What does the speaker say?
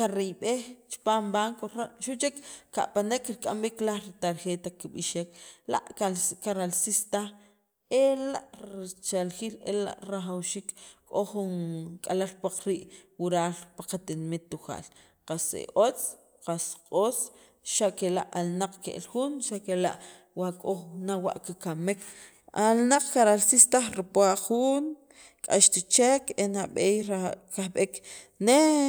kariyb'ej xu' chek kapanek kirk'am b'iik laj ritarjeta kib'ixek la' kir kiralsisitaj ela' richaljiil ela' rajawxiik k'o jun k'alal puwaq rii' wural pil qatinimit Tujaal qas otz qas q'os xa' kela' alnaq ke'l juun xa' kela' k'o jun nawa kikamek alnaq kiralsis taj ripuwaq jun k'axt chek e nab'eey e nab'eey kajb'eek nem